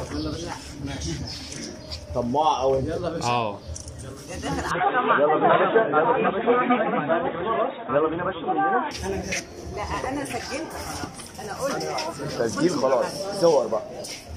يلا طماع يلا باشا اه يلا بينا باشا يلا بينا باشا يلا بينا باشا لا انا سجلت انا قلت تسجيل خلاص صور بقى